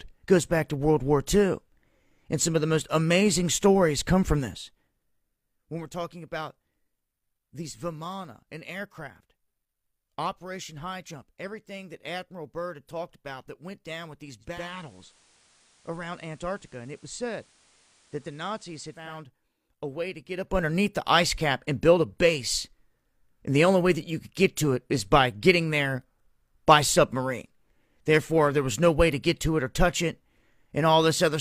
goes back to World War II. And some of the most amazing stories come from this when we're talking about these Vimana and aircraft, Operation Highjump, everything that Admiral Byrd had talked about that went down with these battles around Antarctica. And it was said that the Nazis had found a way to get up underneath the ice cap and build a base. And the only way that you could get to it is by getting there by submarine. Therefore, there was no way to get to it or touch it and all this other